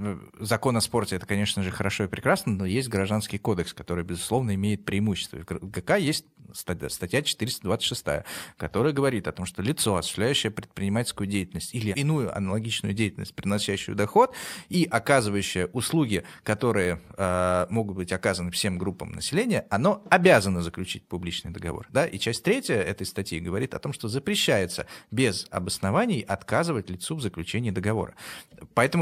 закон о спорте, это, конечно же, хорошо и прекрасно, но есть гражданский кодекс, который, безусловно, имеет преимущество. в ГК есть статья 426, которая говорит о том, что лицо, осуществляющее предпринимательскую деятельность или иную аналогичную деятельность, приносящую доход и оказывающее услуги услуги, которые э, могут быть оказаны всем группам населения, оно обязано заключить публичный договор. Да? И часть третья этой статьи говорит о том, что запрещается без обоснований отказывать лицу в заключении договора. Поэтому